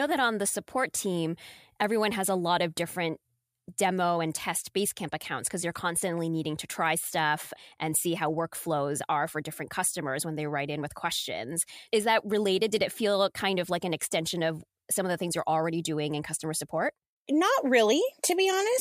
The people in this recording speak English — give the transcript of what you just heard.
that on the support team, everyone has a lot of different demo and test Basecamp accounts because you're constantly needing to try stuff and see how workflows are for different customers when they write in with questions. Is that related? Did it feel kind of like an extension of some of the things you're already doing in customer support? Not really, to be honest.